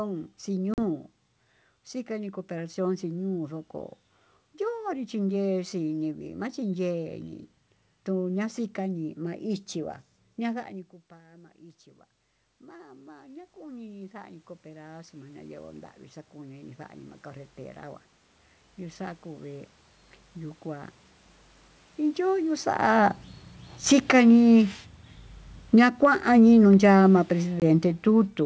xiño'o xikani coperación xhiño'o yoko, yonii xhin nré xiñiyi manchin yee toña'a xhikañi ma'í ichíva vaxañi kunpa'a maichí va'á ma'a ma'a ñakuñii xaí coperá mayaño'o ndavii xakuñi ndavii, ma'a carretera va'á yuu xakuu ve'é yuu kuá inyoyo xa'á xhikañii ñakuáñii nuu yama'a presidenté ndutu'á.